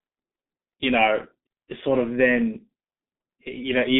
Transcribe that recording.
you know, sort of then, you know, even